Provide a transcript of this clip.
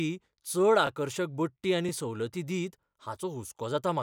चड आकर्शक बडटी आनी सवलती दित हाचो हुसको जाता